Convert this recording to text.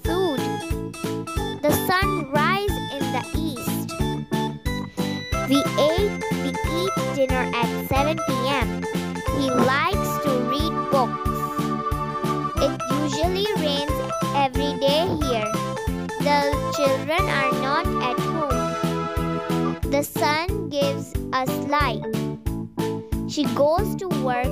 food. The sun rises in the east. We ate, we eat dinner at 7 p.m. He likes to read books. It usually rains every day here. The children are not at home. The sun gives us light. She goes to work